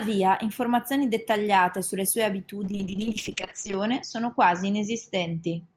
Tuttavia, informazioni dettagliate sulle sue abitudini di nidificazione sono quasi inesistenti.